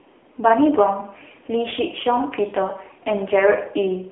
Bani Buang Lee Shih Shiong Peter and Gerard Ee